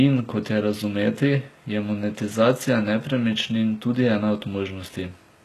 In, kot je razumeti, je monetizacija nepremičnin tudi ena od možnosti.